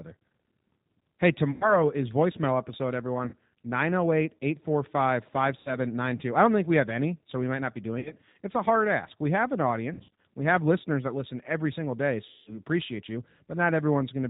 weather. Hey, tomorrow is voicemail episode, everyone. 908 845 5792. I don't think we have any, so we might not be doing it. It's a hard ask. We have an audience. We have listeners that listen every single day, so appreciate you, but not everyone's going to